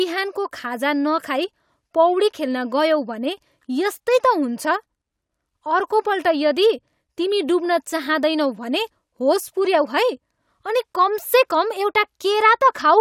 बिहानको खाजा नखाई पौडी खेल्न गयौ भने यस्तै त हुन्छ। अर्कोपल्ट यदि तिमी डुब्न चाहँदैनौ भने होस पुऱ्याऊ है अनि कमसेकम एउटा केरा त खाऊ।